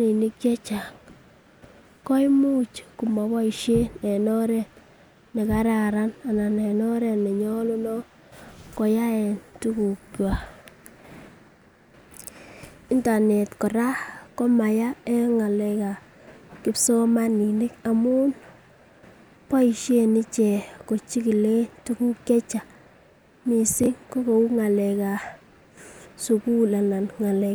che chang koimuch komoboisien en oret nemakararan anan en oret nenyolunot koyaen tugukywak. internet kora koma yaa en ngalekab kipsomaninik amun boisien ichek kochikilen tuguk che chang misng ko kou ngalekab sugul anan kou ngalekab